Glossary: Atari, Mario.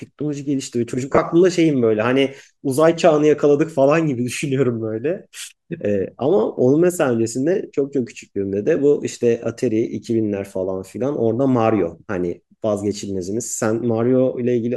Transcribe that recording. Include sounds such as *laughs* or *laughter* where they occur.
teknoloji gelişti. Çocuk aklımda şeyim böyle hani uzay çağını yakaladık falan gibi *laughs* düşünüyorum böyle. Ee, ama onun mesela öncesinde çok çok küçüklüğümde de bu işte Atari 2000'ler falan filan orada Mario hani vazgeçilmezimiz. Sen Mario ile ilgili